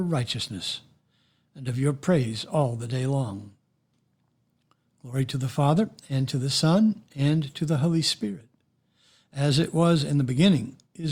righteousness and of your praise all the day long. Glory to the Father, and to the Son, and to the Holy Spirit, as it was in the beginning, is